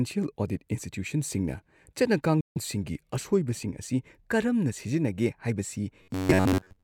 audit ꯏꯟꯁ꯭ꯇꯤꯇ꯭ꯌꯨꯁꯟꯁꯤꯡꯅ ꯆꯠꯅ-ꯀꯥꯡꯂꯣꯟꯁꯤꯡꯒꯤ ꯑꯁꯣꯏꯕꯁꯤꯡ ꯑꯁꯤ ꯀꯔꯝꯅ ꯁꯤꯖꯤꯟꯅꯒꯦ ꯍꯥꯏꯕꯁꯤ ꯌꯥꯝꯅ